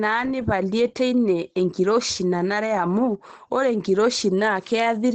naa nipalie teine enkiroshi nanare amu ore enkiroshi naa keathiri